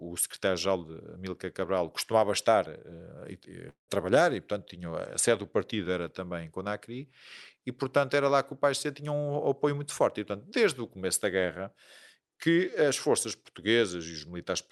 o secretário-geral Amílcar Cabral costumava estar uh, trabalhar e, portanto, tinha a sede do partido era também em Conakry e, portanto, era lá que o PAIGC tinha um apoio muito forte. E, portanto, desde o começo da guerra, que as forças portuguesas e os militares